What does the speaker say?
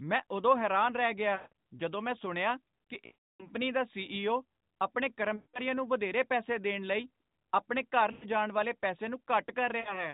ਮੈਂ ਉਦੋਂ ਹੈਰਾਨ ਰਹਿ ਗਿਆ ਜਦੋਂ ਮੈਂ ਸੁਣਿਆ ਕਿ ਕੰਪਨੀ ਦਾ ਸੀ.ਈ.ਓ. ਆਪਣੇ ਕਰਮਚਾਰੀਆਂ ਨੂੰ ਵਧੇਰੇ ਪੈਸੇ ਦੇਣ ਲਈ ਆਪਣੇ ਘਰ ਲਿਜਾਣ ਵਾਲੇ ਪੈਸੇ ਨੂੰ ਘੱਟ ਕਰ ਰਿਹਾ ਹੈ।